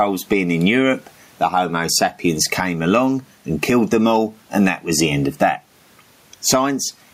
being in Europe, the Homo sapiens came along and killed them all, and that was the end of that. Science